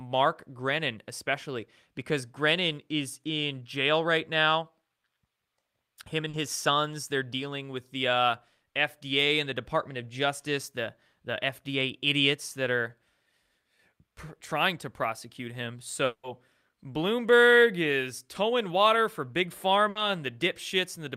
Mark Grenon, especially because Grenon is in jail right now. Him and his sons, they're dealing with the uh, FDA and the Department of Justice, the the FDA idiots that are pr- trying to prosecute him. So Bloomberg is towing water for big pharma and the dipshits in the